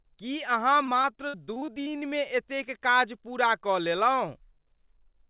की अहाँ मात्र दू दिनमे एतेक काज पूरा कऽ लेलहुँ?